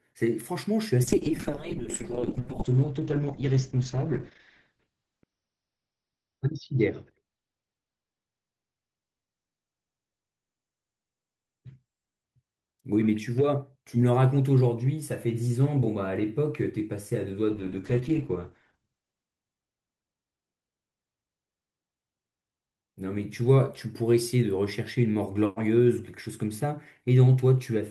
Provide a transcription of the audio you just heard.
C'est, franchement, je suis assez effaré de ce genre de comportement totalement irresponsable, considère. Oui, mais tu vois, tu me le racontes aujourd'hui, ça fait 10 ans, bon bah à l'époque, t'es passé à deux doigts de, de claquer, quoi. Non, mais tu vois, tu pourrais essayer de rechercher une mort glorieuse ou quelque chose comme ça, et dans toi, tu vas